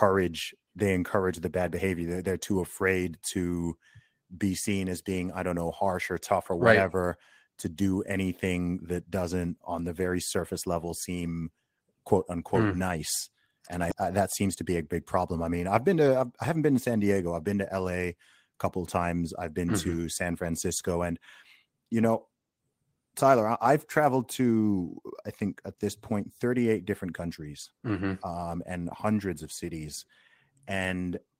encourage they encourage the bad behavior. They're, they're, too afraid to be seen as being I don't know harsh or tough or whatever right. to do anything that doesn't on the very surface level seem quote unquote mm. nice and I uh, that seems to be a big problem. I mean, I've been to I haven't been to San Diego. I've been to LA a couple times. I've been mm-hmm. to San Francisco, and you know, Tyler, I've traveled to I think at this point 38 different countries mm-hmm. um, and hundreds of cities. And